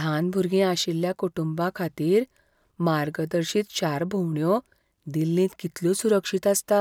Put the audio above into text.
ल्हान भुरगीं आशिल्ल्या कुटुंबांखातीर मार्गदर्शीत शार भोंवड्यो दिल्लींत कितल्यो सुरक्षीत आसतात?